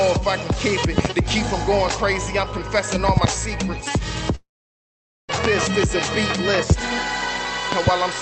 if I can keep it. To keep from going crazy, I'm confessing all my secrets. therapist is a beat list. And while I'm